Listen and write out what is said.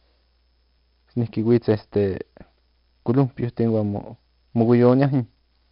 niki huits culompitin huan mo huiyonia